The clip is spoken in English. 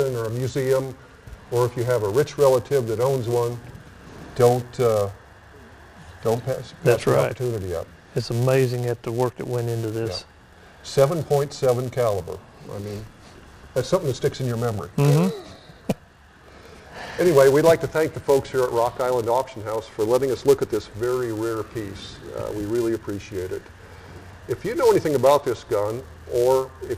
or a museum, or if you have a rich relative that owns one, don't, uh, don't pass, pass right. opportunity up. It's amazing at the work that went into this. 7.7 yeah. .7 caliber. I mean, that's something that sticks in your memory. Mm -hmm anyway, we'd like to thank the folks here at Rock Island Auction House for letting us look at this very rare piece. Uh, we really appreciate it. If you know anything about this gun, or if